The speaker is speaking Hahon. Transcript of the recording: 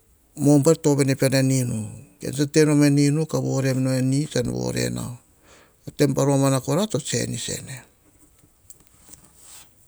Mobile to ovene pean en inu, ean tsa tete nom en inu ka vore em nao, pa tsan vore nao. Taim pa romana kora to tsenis ene.